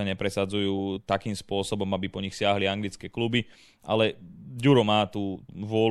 nepresadzujú takým spôsobom, aby po nich siahli anglické kluby, ale Ďuro má tú vôľu